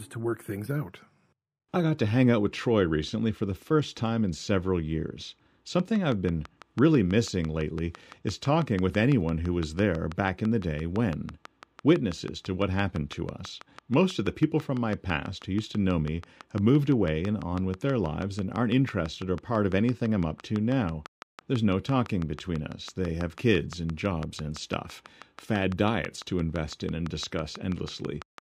to work things out. I got to hang out with Troy recently for the first time in several years. Something I've been really missing lately is talking with anyone who was there back in the day when. Witnesses to what happened to us. Most of the people from my past who used to know me have moved away and on with their lives and aren't interested or part of anything I'm up to now. There's no talking between us. They have kids and jobs and stuff, fad diets to invest in and discuss endlessly,